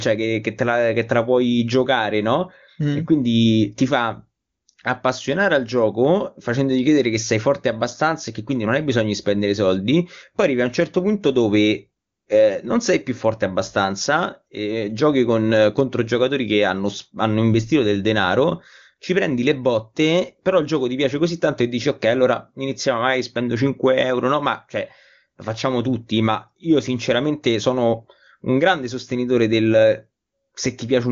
cioè che, che, te, la, che te, la, puoi giocare, no? Mm. E quindi ti fa appassionare al gioco facendoti credere che sei forte abbastanza e che quindi non hai bisogno di spendere soldi. Poi arrivi a un certo punto dove eh, non sei più forte abbastanza, eh, giochi con eh, controgiocatori che hanno, hanno, investito del denaro, ci prendi le botte, però il gioco ti piace così tanto e dici ok allora iniziamo mai, spendo 5 euro, no ma cioè lo facciamo tutti, ma io sinceramente sono un grande sostenitore del se ti piace